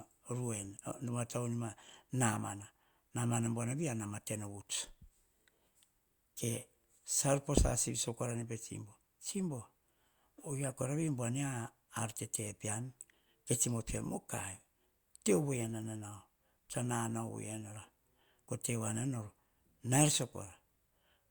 namana namang buanavi anama tenovuts. Ke salposa sivisa koraina oyia kora vei ah ar tetepean mukai. Teovoinanao tsa nano voinoora tevoaha veni nor rail sakora.